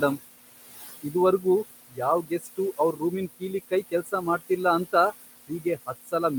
Madam! ಇದುವರ್ಗೂ ಯಾವ್ ಗೆಸ್ಟೂ ಅವ್ರ್ ರೂಮಿನ್ ಕೀಲಿಕೈ ಕೆಲ್ಸ ಮಾಡ್ತಿಲ್ಲ ಅಂತ ಹೀಗೆ ಹತ್ಸಲ